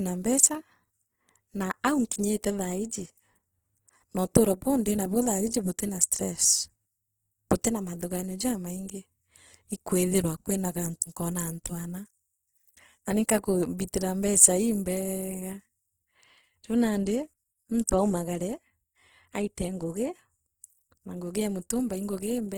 jwina mbecha na au nkinyite thaiji na uturo buu ndinabu thaiji butina stress butina mathuganio jamaingi ikwithirwa kwina gantu nkwona antu ana na nikakumbitira mbeca imbeega riu nandi muntu aumagare aite ngugi na ngugi ee mutumba ii ngugi